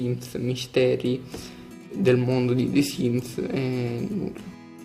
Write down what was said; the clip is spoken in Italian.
Sims misteri del mondo di The Sims e nulla